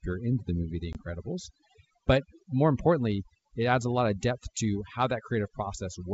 you're into the movie The Incredibles. But more importantly, it adds a lot of depth to how that creative process